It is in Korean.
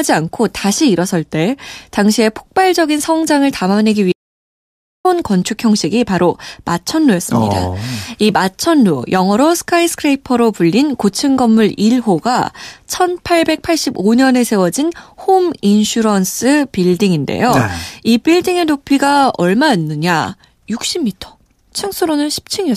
않고 다시 일어설 때당시에 폭발적인 성장을 담아내기 위해서 새로운 건축 형식이 바로 마천루였습니다. 어. 이 마천루, 영어로 스카이스크레이퍼로 불린 고층 건물 1호가 1885년에 세워진 홈 인슈런스 빌딩인데요. 네. 이 빌딩의 높이가 얼마였는지 떨어졌느냐? 60m. 층수로는 10층이었습니다.